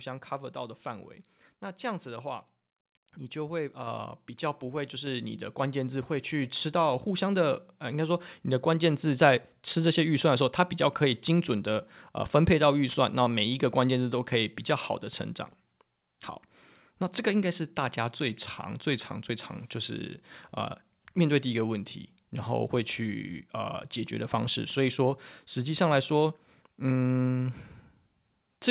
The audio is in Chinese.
相 cover 到的范围，那这样子的话。你就会呃比较不会，就是你的关键字会去吃到互相的呃，应该说你的关键字在吃这些预算的时候，它比较可以精准的呃分配到预算，那每一个关键字都可以比较好的成长。好，那这个应该是大家最长、最长、最长就是呃面对第一个问题，然后会去呃解决的方式。所以说，实际上来说，嗯。这